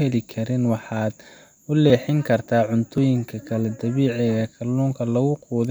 heli karin, waxaad u leexan kartaa cuntooyin kale oo dabiici ah oo kalluunka lagu quudin